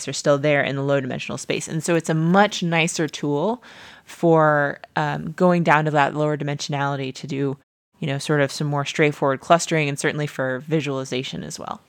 are still there in the low dimensional space. And so it's a much nicer tool for um, going down to that lower dimensionality to do, you know, sort of some more straightforward clustering and certainly for visualization as well.